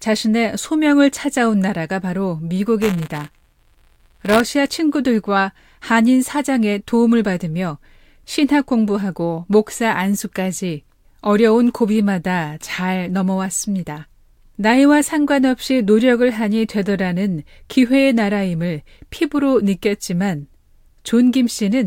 자신의 소명을 찾아온 나라가 바로 미국입니다. 러시아 친구들과 한인 사장의 도움을 받으며 신학 공부하고 목사 안수까지 어려운 고비마다 잘 넘어왔습니다. 나이와 상관없이 노력을 하니 되더라는 기회의 나라임을 피부로 느꼈지만 존 김 씨는